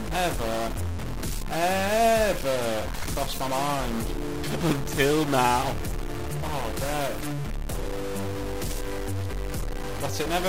ever, ever crossed my mind. Until now. Oh, Dirk. Let it never